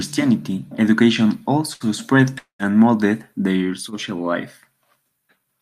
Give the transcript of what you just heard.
Christianity, education also spread and molded their social life.